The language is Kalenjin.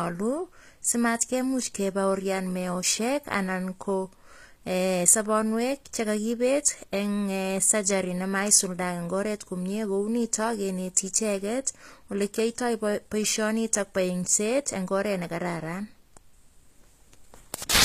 nyonu si matkemuch kebaorian meoshek ana ko sobonuek chekokibet en sugary nemaisulda en oret komnye Kouniton keneti icheget olekiyoito boishoni iton Bo engset en oret NE kararan.